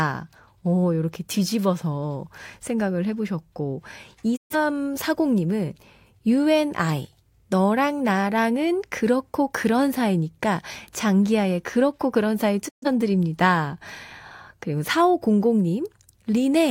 오, 이렇게 뒤집어서 생각을 해보셨고, 2340님은 u n 아이 너랑 나랑은 그렇고 그런 사이니까 장기하의 그렇고 그런 사이 추천드립니다. 그리고 4500님, 리네,